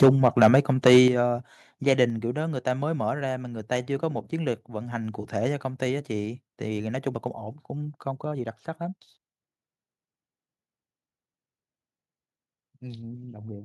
trung hoặc là mấy công ty ờ, gia đình kiểu đó người ta mới mở ra mà người ta chưa có một chiến lược vận hành cụ thể cho công ty á chị. Thì nói chung là cũng ổn, cũng không có gì đặc sắc lắm. Ừ, đồng nghĩa